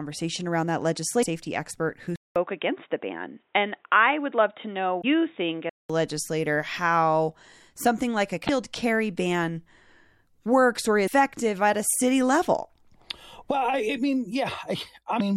conversation around that legislation, safety expert who spoke against the ban. And I would love to know you think as a legislator how something like a concealed carry ban works or is effective at a city level. Well, I, I mean, yeah, I, I, mean,